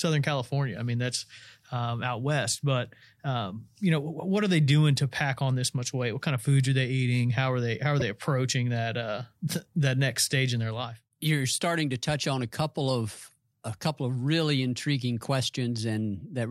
Southern California. I mean, that's um, out west. But um, you know, w- what are they doing to pack on this much weight? What kind of foods are they eating? How are they how are they approaching that uh, th- that next stage in their life? You're starting to touch on a couple of a couple of really intriguing questions and that